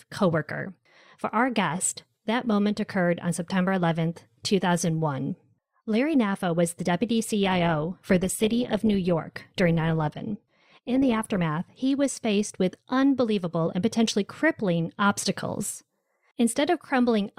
coworker. For our guest, that moment occurred on September 11, 2001. Larry Knafo was the deputy CIO for the city of New York during 9 11. In the aftermath, he was faced with unbelievable and potentially crippling obstacles. Instead of crumbling